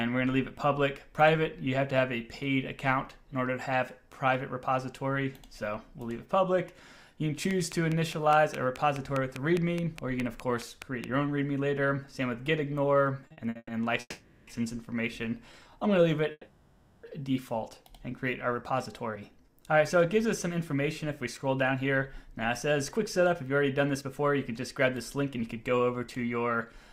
And we're going to leave it public. Private, you have to have a paid account in order to have private repository. So we'll leave it public. You can choose to initialize a repository with the README, or you can, of course, create your own README later. Same with gitignore, and then license information. I'm going to leave it default and create our repository. All right, so it gives us some information if we scroll down here. Now it says quick setup. If you've already done this before, you could just grab this link and you could go over to your,